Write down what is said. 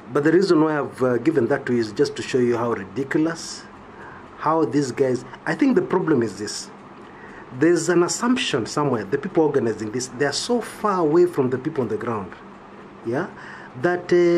but the reason why I've uh, given that to you is just to show you how ridiculous, how these guys. I think the problem is this. There's an assumption somewhere, the people organizing this, they are so far away from the people on the ground. Yeah? That uh,